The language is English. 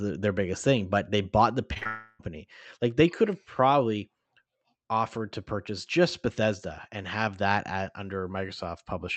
the, their biggest thing. But they bought the parent company. Like, they could have probably offered to purchase just Bethesda and have that at under Microsoft Publishing